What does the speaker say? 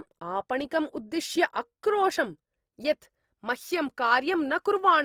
आपणिकम् उद्दिश्य अक्रोशं यत् मह्यं कार्यं न कुर्वाणं